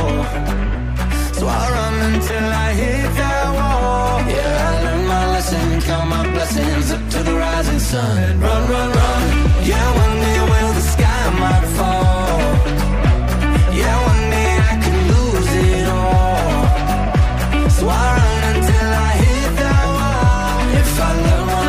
So i run until I hit that wall Yeah, I learned my lesson, count my blessings Up to the rising sun Run, run, run, yeah